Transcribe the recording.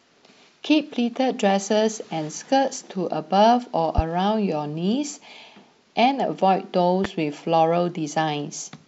keep pleated dresses or skirts to above or around your knees and avoid those with floral designs